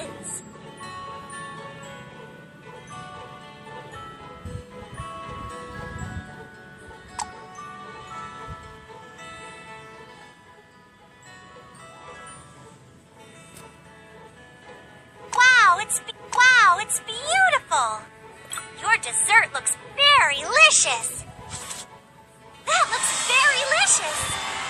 congratulations! Wow, it's beautiful! Your dessert looks very delicious. That looks very delicious.